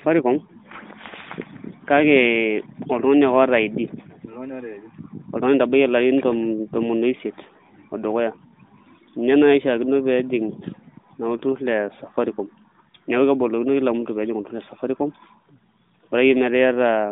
Safaricom kake kake oltung'ani ake oota ID oltung'ani oitabayie ilarrin tomon oisiet odukuya ninye naai oishiakino pee ejing' naa olturrur le Safaricom neeku kebolokino naa kila mtu pee ejing' olturrur le Safaricom bora akeyie metaa iata